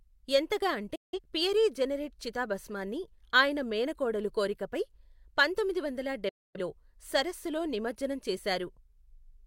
ఎంతగా అంటే Pierre Jeanneret చితాభస్మాన్ని ఆయన మేనకోడలు కోరికపై పంతొమ్మిది వందల డబ్బైలో సరస్సులో నిమజ్జనం చేశారు.